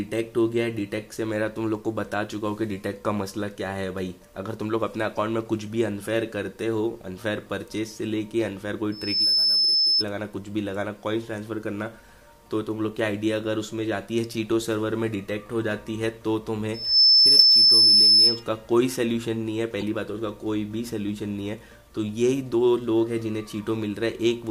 detect हो गया है डिटेक्ट से मेरा तुम लोग को बता चुका हो कि डिटेक्ट का मसला क्या है भाई अगर तुम लोग अपने अकाउंट में कुछ भी अनफेयर करते हो अनफेयर परचेज से लेके अनफेयर कोई ट्रिक लगाना ब्रेक ट्रिक लगाना कुछ भी लगाना कॉइन्स ट्रांसफ़र करना तो तुम लोग की आइडिया अगर उसमें जाती है चीटो सर्वर में डिटेक्ट हो जाती है तो तुम्हें सिर्फ चीटो मिलेंगे उसका कोई सोल्यूशन नहीं है पहली बात तो उसका कोई भी सोल्यूशन नहीं है तो यही दो लोग हैं जिन्हें चीटो मिल रहा है एक वो